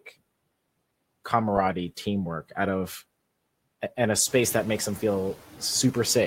camaraderie teamwork out of and a space that makes them feel super